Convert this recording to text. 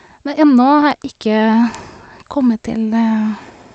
Men ennå har har jeg ikke kommet til